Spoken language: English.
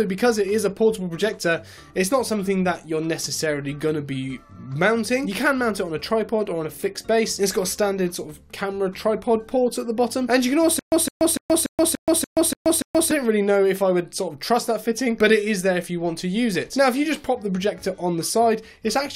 because it is a portable projector, it's not something that you're necessarily going to be mounting. You can mount it on a tripod or on a fixed base. It's got a standard sort of camera tripod port at the bottom. And you can also did not really know if I would sort of trust that fitting, but it is there if you want to use it. Now, if you just pop the projector on the side, it's actually